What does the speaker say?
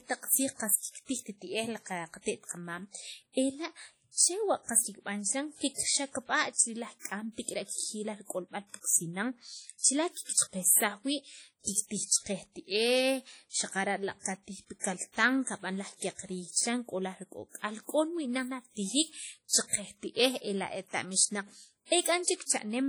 taq tziij qas kiktijt ti'ej qate't qamam ela' chewa' qas kikb'an chiran kikxakb'a' che laj k'am tik'ara' kikjiyij laj k'olb'al pi kusinan chila' kikcheqejsaj wii' kiktij cheqe'j ti'ej xaqara' laaq' katij pi kaltan kab'an laj kyaq riij chiran k'o laj rik'ok'al k'on wii' nan ritijiik cheqej ti'ej ela' eta'mixnaq ek'an chek cha'neem